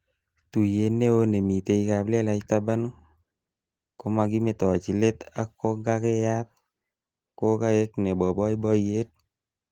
Tuiyet neo nemitei kaplelach taban komakimetochi let ak konkangeyat kokaek nebo boiboiyet